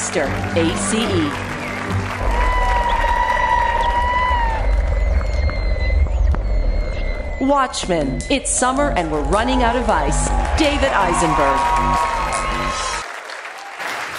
ACE. Watchmen. It's summer and we're running out of ice. David Eisenberg.